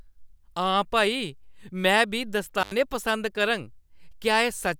हा भाई, में बी दस्ताने पसंद करङ। क्या एह् सच्चैं